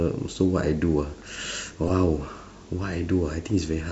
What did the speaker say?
so what I do ah !wow! what I do ah I think is very hard